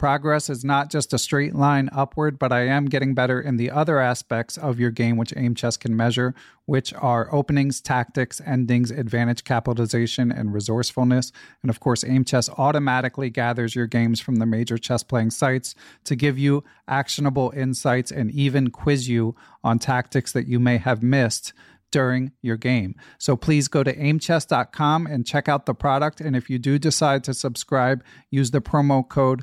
progress is not just a straight line upward, but I am getting better in the other aspects of your game, which aim chess can measure, which are openings, tactics, endings, advantage capitalization, and resourcefulness. And of course, aim chess automatically gathers your games from the major chess playing sites to give you actionable insights and even quiz you on tactics that you may have missed during your game. So please go to aimchess.com and check out the product. And if you do decide to subscribe, use the promo code